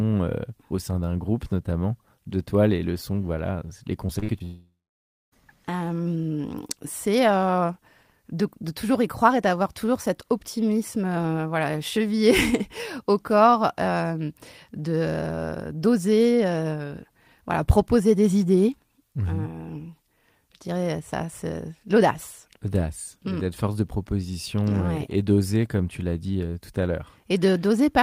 au sein d'un groupe, notamment, de toi, les leçons, voilà, les conseils que tu c'est de, toujours y croire et d'avoir toujours cet optimisme euh, voilà, chevillé au corps, euh, de d'oser euh, voilà, proposer des idées. Mhm. je dirais ça, c'est l'audace. Audace, mm. d'être force de proposition euh, et d'oser, comme tu l'as dit euh, tout à l'heure. Et de d'oser